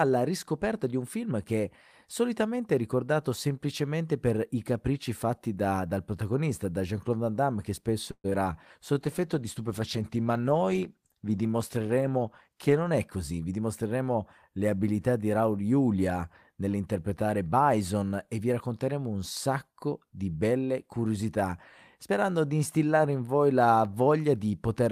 alla riscoperta di un film che solitamente è ricordato semplicemente per i capricci fatti da, dal protagonista, da Jean-Claude Van Damme, che spesso era sotto effetto di stupefacenti, ma noi vi dimostreremo che non è così. Vi dimostreremo le abilità di Raul Giulia nell'interpretare Bison e vi racconteremo un sacco di belle curiosità, sperando di instillare in voi la voglia di poter